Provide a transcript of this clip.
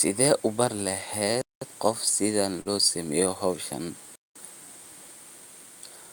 Sethee u bare laheet Qoof sethan lo sameeyoh hooshan,